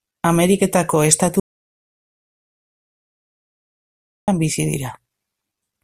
Ameriketako Estatu Guatemalan bizi dira.